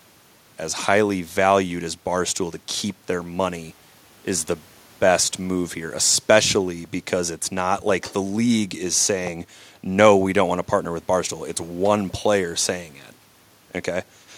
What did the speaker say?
as highly valued as Barstool to keep their money is the best move here, especially because it's not like the league is saying, no, we don't want to partner with Barstool. It's one player saying it. Okay.